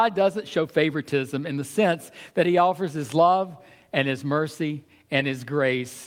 doesn't show favoritism in the sense that he offers his love and his mercy and his grace